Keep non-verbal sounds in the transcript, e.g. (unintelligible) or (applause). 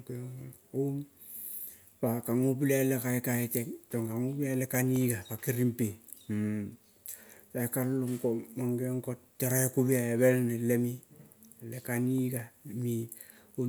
togi pa kago pilai le kaikai teng tong kago pilai le kaniga pa kiring pe m-m (unintelligible) mangeiong ko tere koviai bel neng lemen, le kaniga.